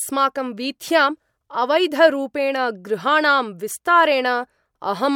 अस्माकं वीथ्याम् अवैधरूपेण गृहाणां विस्तारणेन अहम्